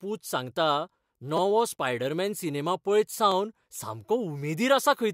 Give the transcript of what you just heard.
पूत सांगता नवो स्पायडरमॅन सिनेमा पळयतसावन सामको उमेदीर आसा खंय